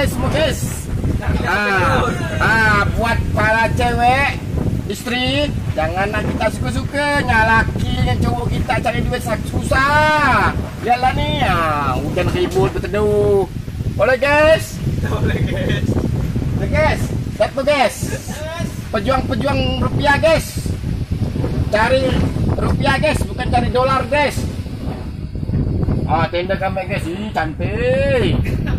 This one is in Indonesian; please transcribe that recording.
guys semua guys Ah, ah, buat para cewek istri nak kita suka-suka nyalaki cowok kita cari duit susah biarlah ni ha, ya, hujan ribut berteduh boleh guys boleh guys boleh guys satu guys pejuang-pejuang rupiah guys cari rupiah guys bukan cari dolar guys ah tenda kami guys ini cantik